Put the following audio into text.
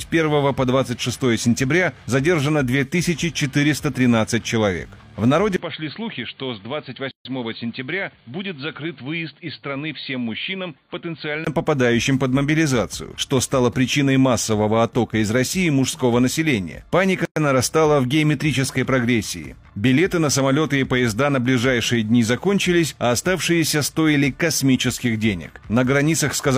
21 по 26 сентября задержано 2413 человек. В народе пошли слухи, что с 28 сентября будет закрыт выезд из страны всем мужчинам, потенциально попадающим под мобилизацию, что стало причиной массового оттока из России мужского населения. Паника нарастала в геометрической прогрессии. Билеты на самолеты и поезда на ближайшие дни закончились, а оставшиеся стоили космических денег. На границах с